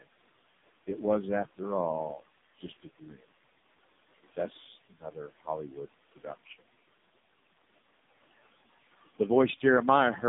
it was, after all, just a dream, just another Hollywood production. The voice Jeremiah